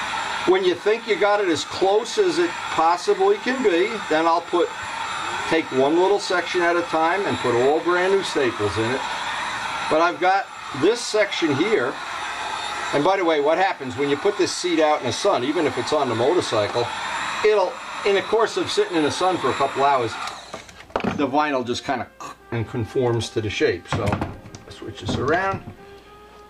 When you think you got it as close as it possibly can be, then I'll put, take one little section at a time and put all brand new staples in it. But I've got this section here, and by the way, what happens when you put this seat out in the sun, even if it's on the motorcycle, it'll, in the course of sitting in the sun for a couple hours, the vinyl just kind of and conforms to the shape. So switch this around.